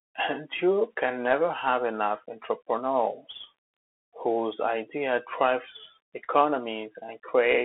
And Europe can never have enough entrepreneurs, whose ideas drive economies and create